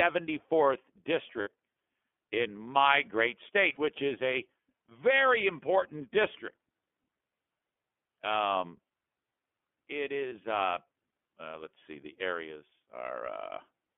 74th district in my great state, which is a very important district. Um, it is. Uh, uh, let's see. The areas are uh,